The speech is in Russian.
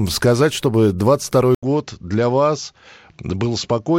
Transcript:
сказать, чтобы 22 год для вас был спокойным,